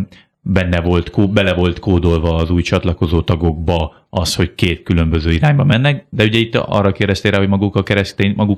benne volt, bele volt kódolva az új csatlakozó tagokba az, hogy két különböző irányba mennek, de ugye itt arra kérdeztél rá, hogy maguk a keresztény, magukat